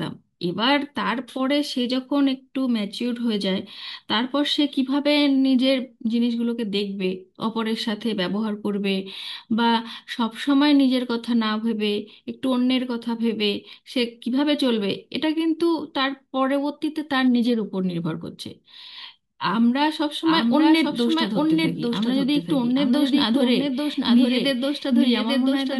এবার তারপরে সে যখন একটু ম্যাচিউর হয়ে যায় তারপর সে কিভাবে নিজের জিনিসগুলোকে দেখবে অপরের সাথে ব্যবহার করবে বা সব সময় নিজের কথা না ভেবে একটু অন্যের কথা ভেবে সে কিভাবে চলবে এটা কিন্তু তার পরবর্তীতে তার নিজের উপর নির্ভর করছে আমরা সব সময় অন্যের দোষটা ধরতে থাকি আমরা যদি একটু অন্যের দোষ না ধরে নিজেদের দোষটা ধরি আমার মনে হয় তাহলে